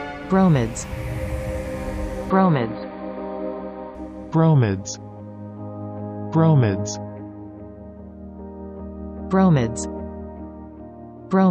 bromids bromids bromids bromids bromids